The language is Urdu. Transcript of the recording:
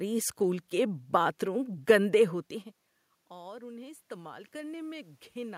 اسکول کے باتھ روم گندے ہوتے ہیں اور انہیں استعمال کرنے میں گھن